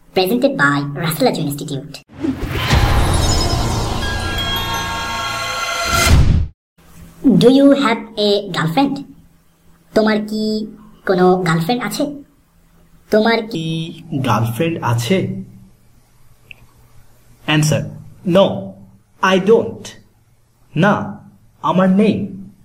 presented by Rasalaju Institute. Do you have a girlfriend? তোমার কি কোনো গার্লফ্রেন্ড আছে তোমার কি গার্লফ্রেন্ড আছে অ্যান্সার নো আই ডোন্ট না আমার নেই